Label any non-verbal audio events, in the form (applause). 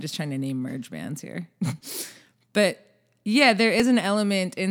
just trying to name merge bands here, (laughs) but yeah, there is an element in